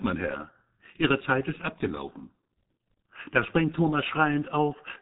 mein Herr, Ihre Zeit ist abgelaufen. Da springt Thomas schreiend auf,